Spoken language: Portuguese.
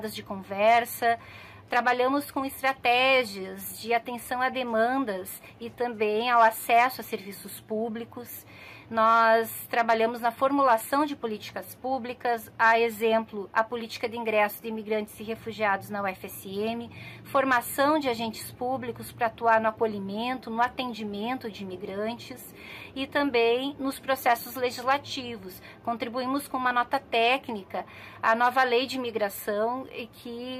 de conversa. Trabalhamos com estratégias de atenção a demandas e também ao acesso a serviços públicos. Nós trabalhamos na formulação de políticas públicas, a exemplo, a política de ingresso de imigrantes e refugiados na UFSM, formação de agentes públicos para atuar no acolhimento, no atendimento de imigrantes e também nos processos legislativos. Contribuímos com uma nota técnica, à nova lei de imigração, que